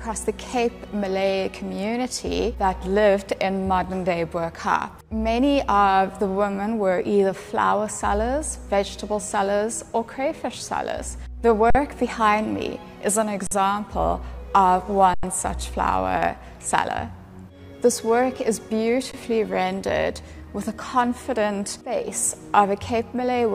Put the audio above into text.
across the Cape Malay community that lived in modern-day Bo-Kaap. Many of the women were either flower sellers, vegetable sellers, or crayfish sellers. The work behind me is an example of one such flower seller. This work is beautifully rendered with a confident face of a Cape Malay